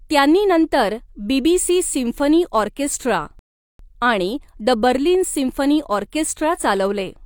त्यांनी नंतर BBC symphony orchestra आणि द बर्लिन सिम्फनी ऑर्केस्ट्रा चालवले.